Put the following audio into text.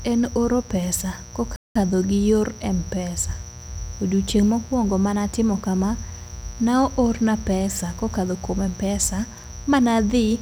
en oro pesa kokalo gi yor mpesa. Odiochieng' mokwongo manatimo kama ne oorna pesa kokadho kuom mpesa mana dhi